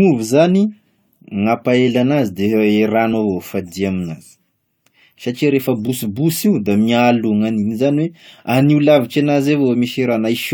gn'ovy zany, mampaela an'azy de e rano avao i fadia amin'azy, satria refa bosibosy io da mihaloa gn'any io, izany hoe agnio lavitr'enazy avao misy raha no, na hiseo